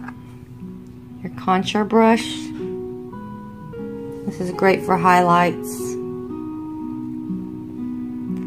Your contour brush. This is great for highlights.